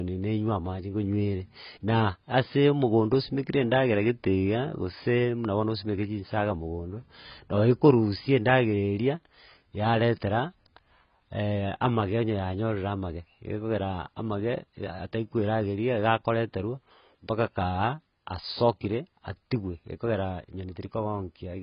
enyoni nenywa amache, nkonywere. Na ase omogondo osimikire endagera gete iga gose buna bono osimeke chinsaga mogondo, noo ekorusia endagera eria, yaretera amage onye yanyorire amage, igekogera amage, era ataikwerageria aiga ekoreterwa mbaka kaaaa asokire atigwe, igekogera nyoni terikogonkia